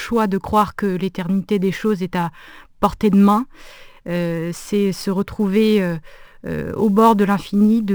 choix de croire que l'éternité des choses est à portée de main, c'est se retrouver euh, au bord de l'infini,